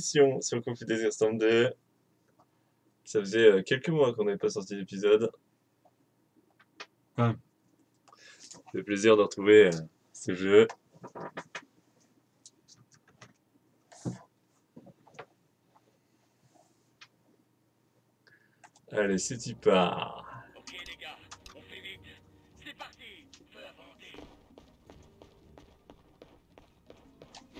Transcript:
mission sur Conflit Storm 2. Ça faisait euh, quelques mois qu'on n'avait pas sorti d'épisode. C'est ah. le plaisir de retrouver euh, ce jeu. Allez, c'est y part.